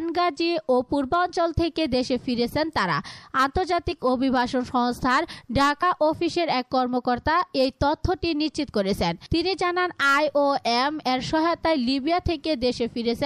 ব্যানগাজি ও পূর্বাঞ্চল থেকে দেশে ফিরেছেন তারা আন্তর্জাতিক অভিবাসন সংস্থার ঢাকা অফিসের এক কর্মকর্তা এই তথ্যটি নিশ্চিত করেছেন তিনি জানান আই ও এম এর সহায়তায় লিবিয়া থেকে দেশে ফিরেছেন